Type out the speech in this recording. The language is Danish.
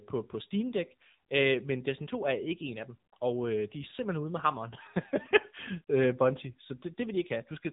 på, på Steam Deck, øh, men Destiny 2 er ikke en af dem og øh, de er simpelthen ude med hammeren, øh, Bungie, så det, det vil de ikke have. Du, skal,